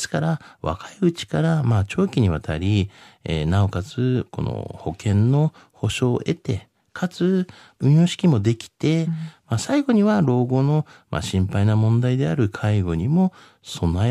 すから、若いうちから、まあ、長期にわたり、えー、なおかつ、この保険の保証を得て、かつ、運用資金もできて、まあ、最後には老後の、まあ、心配な問題である介護にも備